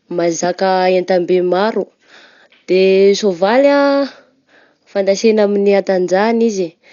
entambe maro, de soavaly ah fadaisena amy hatanjaha izy,